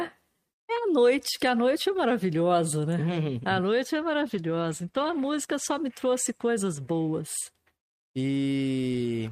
É a noite, que a noite é maravilhosa, né? Uhum. A noite é maravilhosa. Então a música só me trouxe coisas boas. E,